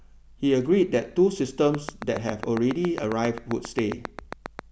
he agreed that two systems that have already arrived would stay